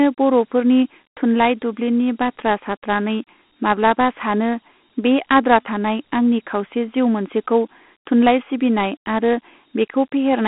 बरफोरनि थुनलाय दुब्लिनि बाथ्रा सात्रानै माब्लाबा सानो बे आद्रा थानाय आंनि खावसे जिउ मोनसेखौ थुनलाइ सिबिनाय आरो बेखौ फेहेरनाय